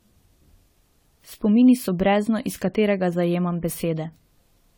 Spomini so brezno, iz katerega zajemam besede.